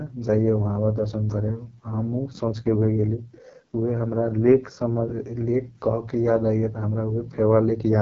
जाइया उह दर्शन करे हमहू सोच के गेली । उहे हाम्रा लेक कहके याद आइयता त हाम्रा उहए फेव लेक